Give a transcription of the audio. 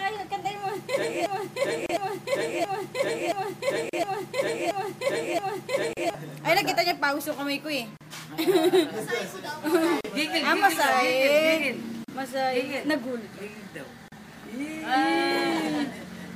kanta mo. Ay, nakita niya pauso kamay ko eh. Gigil, ah, masay. Gigil. Masay. Nagul. Gigil daw.